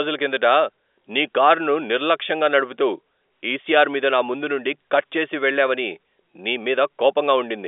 రోజుల కిందట నీ కారును నిర్లక్ష్యంగా నడుపుతూ, ఈసిఆర్ మీద నాముందు నుండి కట్ చేసి వెళ్ళావని నీ మీద కోపంగా ఉండింది.